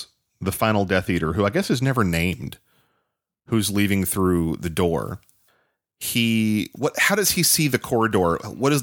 the final Death Eater, who I guess is never named, who's leaving through the door he what how does he see the corridor what does